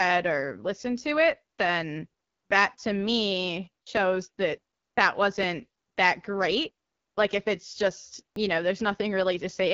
read or listened to it then that to me shows that that wasn't that great like if it's just you know there's nothing really to say